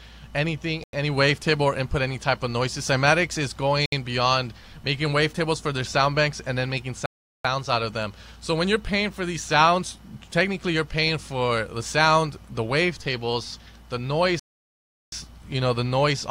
anything, any wavetable or input any type of noises. Cymatics is going beyond making wavetables for their sound banks and then making sounds out of them. So when you're paying for these sounds, technically you're paying for the sound, the wavetables, the noise, you know, the noise